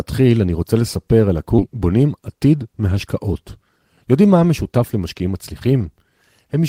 שנתחיל, אני רוצה לספר על הקורס בונים עתיד מהשקעות. יודעים מה המשותף למשקיעים מצליחים? הם